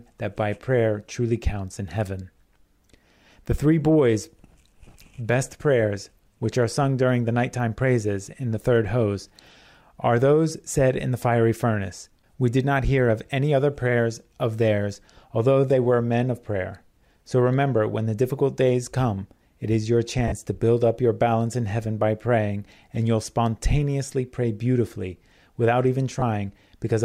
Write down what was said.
that by prayer truly counts in heaven. The three boys' best prayers which are sung during the nighttime praises in the third Hoos, are those said in the fiery furnace. We did not hear of any other prayers of theirs, although they were men of prayer. So remember, when the difficult days come, it is your chance to build up your balance in heaven by praying, and you'll spontaneously pray beautifully without even trying, because